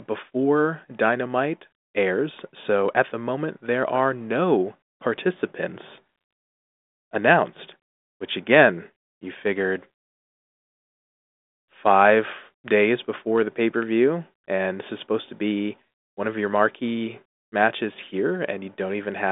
before Dynamite airs, so at the moment there are no participants announced, which again, you figured five days before the pay per view, and this is supposed to be one of your marquee matches here and you don't even